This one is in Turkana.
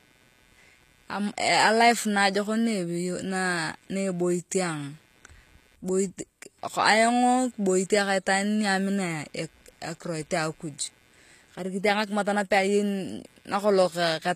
a laif najokon ne eboit ayong’oo kibit kaitwaan nia amina akiroit akuj karikit ayong akimat nape ayeni nakolong